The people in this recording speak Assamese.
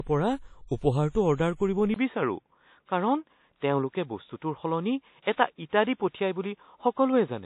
পৰা উপহাৰটো অৰ্ডাৰ কৰিব নিবিচাৰোঁ কাৰণ তেওঁলোকে বস্তুটোৰ সলনি এটা ইটা দি পঠিয়াই বুলি সকলোৱে জানে।